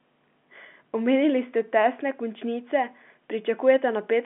Omenili ste tesne končnice, pričakujete napete